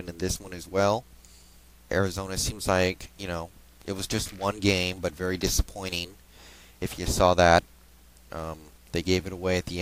in this one as well. Arizona seems like, you know, it was just one game, but very disappointing. If you saw that, um, they gave it away at the